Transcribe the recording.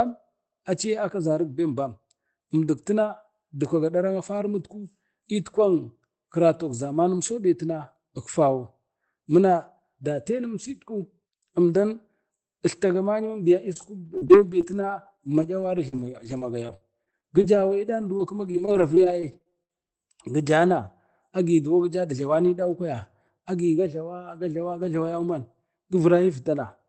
a kazari ben-bam umduk tina dukwago dirak mayawarin etkwan karatu zamanum so be tin ekfaawo, mina daten numsitku emdan etletaga mayumin iskun bembe tina m yawari jlamaga yau, gijawe dan duwo gi magravu yaye gu jana a gija du jlawan i ɗau kwaya agi ga jlava-ga jlava yauman givirai ifda